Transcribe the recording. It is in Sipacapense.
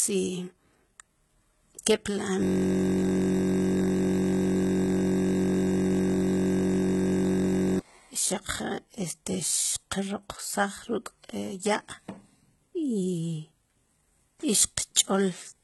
si kepla xaq este xqroqsaj ruk'ya' i xchol